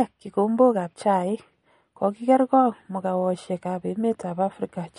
gigombook ab chaiik, kogiker gong' mugawosiek ab emet ab Afrika